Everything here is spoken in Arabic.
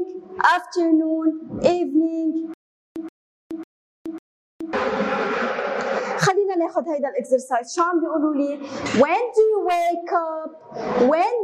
afternoon evening خلينا ناخذ هيدا الاكسرسايز شو عم بيقولوا لي when do you wake up when